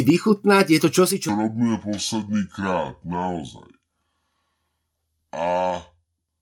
vychutnať, je to čosi, čo robíme posledný krát, naozaj. A